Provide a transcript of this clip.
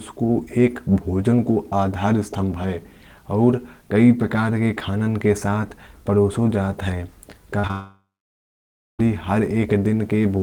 का एक भोजन का आधार स्तंभ है। और कई प्रकार के खानों के साथ परोसा जाता है। कहावत हर दिन के